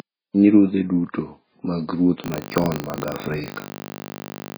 pinyruodhe duto mag ruoth machon mag Afrika,